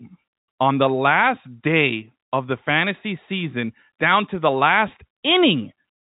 on the last day of the fantasy season, down to the last inning